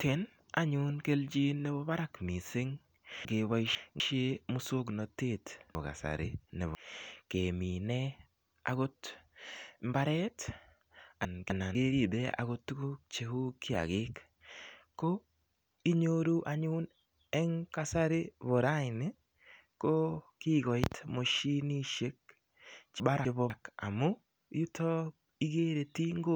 anyun kelchin nebo barak missing keboishe muswongnotet nebo kasari keminei akot mbaret anan keribei akot tukuk cheu kiakik ko inyoru anyun eng kasari bo raini ko kikoit moshinishek chebo barak amu nito ikere tingok